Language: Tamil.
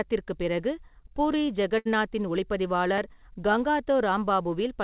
படத்திற்குப் பிறகு, பூரி ஜெகன்நாத்தின் ஒளிப்பதிவாளர் கங்காதோ ராம்பாபுவில்